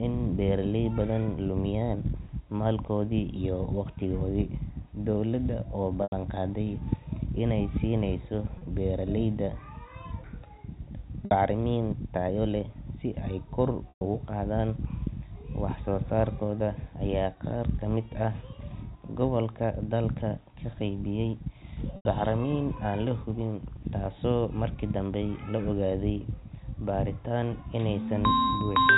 in beeraley badan lumiyaan maalkoodii iyo waqtigoodii. Dowladda oo balan qaaday inay siinayso beeraleyda bacrimin tayo leh si ay kor ugu qaadaan wax-soo-saarkooda ayaa qaar ka mid ah gobolka dalka ka qaybiyey bacrimin aan la hubin, taasoo markii dambe lagu ogaaday baaritaan inaysan buuxin